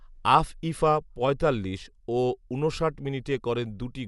আফঈফা পঁয়তাল্লিশ ও ঊনষাট মিনিটে করেন দুটি